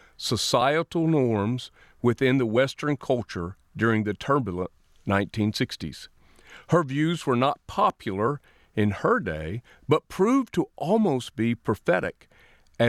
societal norms within the Western culture during the turbulent 1960s. Her views were not popular in her day, but proved to almost be prophetic as